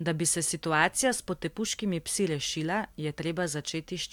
Da bi se situacija s potepuškimi psi rešila, je treba začeti s